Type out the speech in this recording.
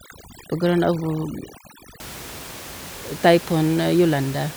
På grunn av taifun julen der.